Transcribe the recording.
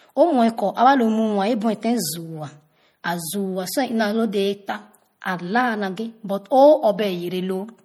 o mue kɔ aba lo muu e buɛtehb zuu'ah a zuu'ah sor e ina lo dee a toh a laa naghe but o o bɛɛ yere loo